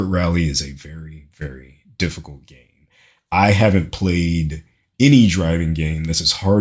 Rally is a very difficult game. I haven't played any driving game that's as hard